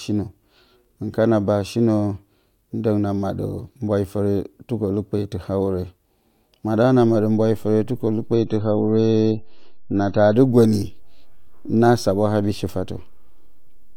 shinǝ. hɨn kana bǝ a shinǝ, ndǝng na maɗǝ, mbwayi fǝre tukolǝkpetɨ awure. Maɗa na maɗǝ mbwayi fǝre tukolɨkpe tɨ haa-wure, na taa dɨ gǝni, na swaɓwa haɓyi shifatǝ.